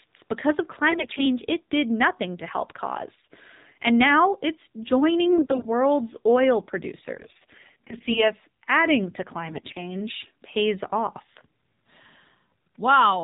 because of climate change it did nothing to help cause. And now it's joining the world's oil producers to see if adding to climate change pays off. Wow.